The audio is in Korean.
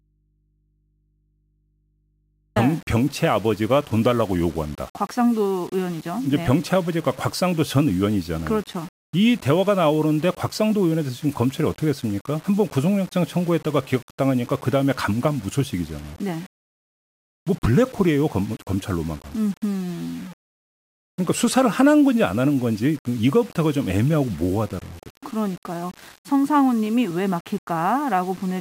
병, 병채 아버지가 돈 달라고 요구한다. 곽상도 의원이죠. 이제 네. 병채 아버지가 곽상도 전 의원이잖아요. 그렇죠. 이 대화가 나오는데 곽상도 의원에 대해서 지금 검찰이 어떻게 했습니까? 한번 구속영장 청구했다가 기각당하니까 그 다음에 감감 무소식이잖아요. 네. 뭐 블랙홀이에요 검, 찰로만 가면. 음흠. 그러니까 수사를 하는 건지 안 하는 건지 그 이거부터가 좀 애매하고 모호하다라는 거죠. 그러니까요. 성상훈님이 왜 막힐까라고